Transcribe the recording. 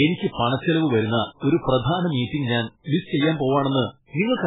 എനിക്ക് പണച്ചെലവ് വരുന്ന ഒരു പ്രധാന മീറ്റിങ് ഞാൻ മിസ് ചെയ്യാൻ പോവാണെന്ന്